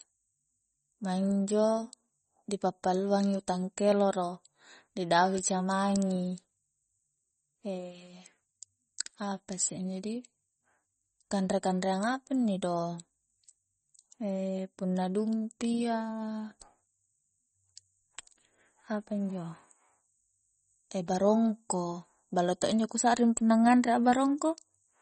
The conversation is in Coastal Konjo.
maing injo di pa'palluang i utang keloro di dahui camangi apa isse injo dih kanre-kanreang apa inni do punna dumpi iya apanjo e barongko ballo to injo kusa'ring punna nganre a baraongko,